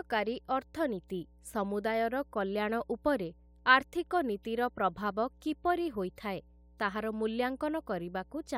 ଅର୍ଥନୀତି, ସମୁଦାୟର କଲ୍ୟାଣ ଉପରେ ଆର୍ଥିକ ନୀତିର ପ୍ରଭାବ କିପରି ହୋଇଥାଏ, ତାହାର ମୂଲ୍ୟାଙ୍କନ କରିବାକୁ